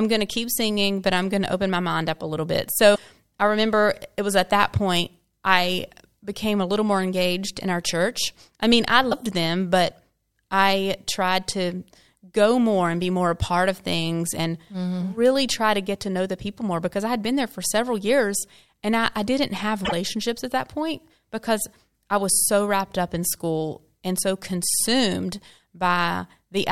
I'm going to keep singing, but I'm going to open my mind up a little bit. So I remember it was at that point I became a little more engaged in our church. I mean, I loved them, but I tried to go more and be more a part of things and mm-hmm. really try to get to know the people more because I had been there for several years and I, I didn't have relationships at that point because I was so wrapped up in school and so consumed by the